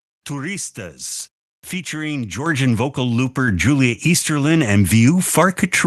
Touristas, featuring Georgian vocal looper Julia Easterlin and Vieux Farka